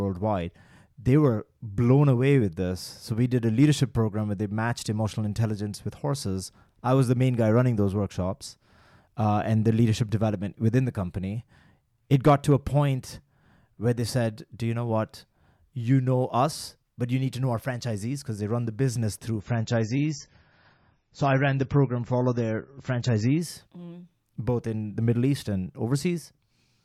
worldwide they were blown away with this. So we did a leadership program where they matched emotional intelligence with horses. I was the main guy running those workshops uh, and the leadership development within the company. It got to a point where they said, "Do you know what? You know us, but you need to know our franchisees because they run the business through franchisees." So I ran the program for all of their franchisees, mm. both in the Middle East and overseas.